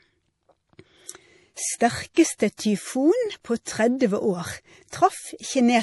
Sterkeste tyfon på 30 år traff